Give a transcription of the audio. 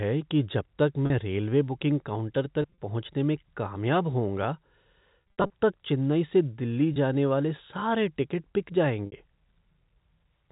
है कि जब तक मैं रेलवे बुकिंग काउंटर तक पहुँचने में कामयाब होऊँगा तब तक चेन्नई से दिल्ली जाने वाले सारे टिकट बिक जाएंगे।